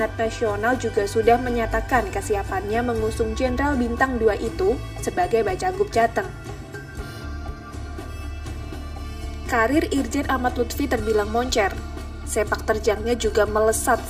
Nasional juga sudah menyatakan kesiapannya mengusung Jenderal Bintang 2 itu sebagai Gub Jateng. Karir Irjen Ahmad Lutfi terbilang moncer. Sepak terjangnya juga melesat